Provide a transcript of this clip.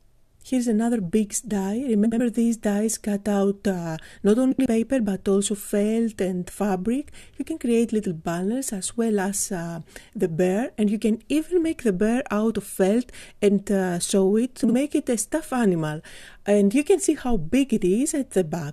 Here's another big die. Remember these dies cut out uh, not only paper but also felt and fabric. You can create little banners as well as uh, the bear and you can even make the bear out of felt and uh, sew it to make it a stuffed animal. And you can see how big it is at the back.